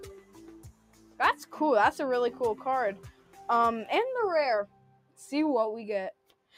that's cool. That's a really cool card. Um, and the rare. see what we get.